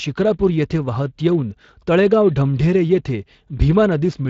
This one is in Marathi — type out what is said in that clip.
शिक्रापूर येथे वाहत येउन तळेगाव ढमढेरे येथे भीमा नदीस